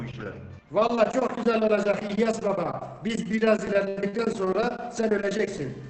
bu işler? Valla çok güzel olacak İlyas baba. Biz biraz ilerledikten sonra sen öleceksin.